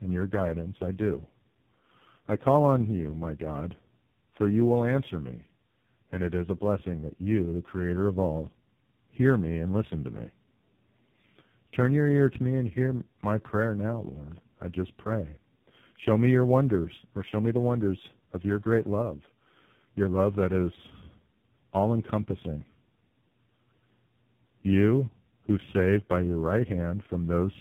and your guidance I do. I call on you, my God, for you will answer me, and it is a blessing that you, the Creator of all, hear me and listen to me. Turn your ear to me and hear my prayer now, Lord. I just pray. Show me your wonders, or show me the wonders of your great love, your love that is all encompassing. You who save by your right hand from those